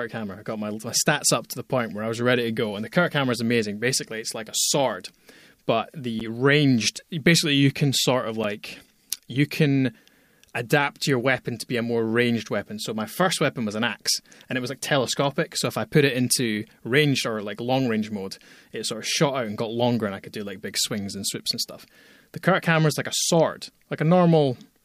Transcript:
Kirk hammer. I got my, my stats up to the point where I was ready to go. And the Kirk hammer is amazing. Basically, it's like a sword, but the ranged, basically, you can sort of like, you can adapt your weapon to be a more ranged weapon. So my first weapon was an axe, and it was like telescopic. So if I put it into ranged or like long range mode, it sort of shot out and got longer, and I could do like big swings and swoops and stuff. The Kirk hammer is like a sword, like a normal